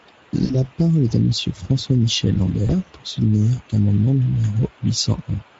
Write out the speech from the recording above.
La parole est à Monsieur François-Michel Lambert, pour soutenir l’amendement numéro huit cent